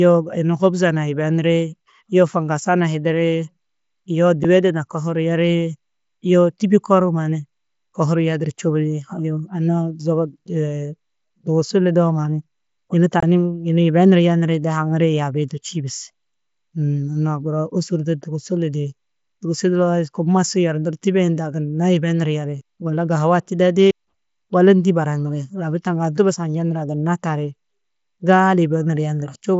yoo yunu hôbza na yibeniri, yoo fuŋgasa na hidiri, yoo dûwede na kuhuru yeri, yoo tîbi koru mannu kohuru yeduru čubudi. Yoo anna-ã zogo dugusu lidoo mannu yunu tani yunu yibenuru yenirĩ de haŋiri yaabi-ĩ du čî bes. Uũ anna-ã guru ôsurdo dugusu lidi. Dugusu lidoo kômma su yerduru tîbe hundã gunna yibenuru yeri. Walla gahua-ã tidedi walla ndî baraniri. Yaabi taŋã du bes anja nurã gunna tari. Gaali yibenuru yenuru